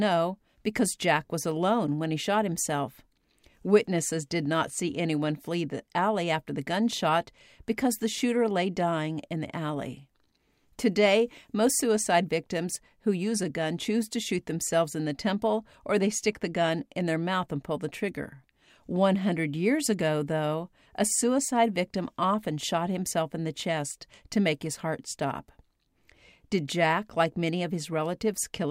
snow because Jack was alone when he shot himself. Witnesses did not see anyone flee the alley after the gunshot because the shooter lay dying in the alley. Today, most suicide victims who use a gun choose to shoot themselves in the temple or they stick the gun in their mouth and pull the trigger. 100 years ago, though, a suicide victim often shot himself in the chest to make his heart stop. Did Jack, like many of his relatives, kill